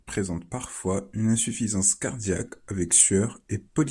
présente parfois une insuffisance cardiaque avec sueur et polypnée